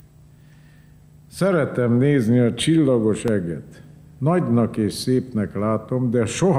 Szeretem nézni a csillagos eget. Nagynak és szépnek látom, de